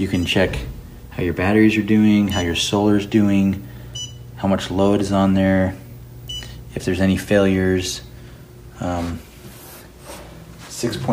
you can check how your batteries are doing, how your solar's doing, how much load is on there, if there's any failures. Um, 6.5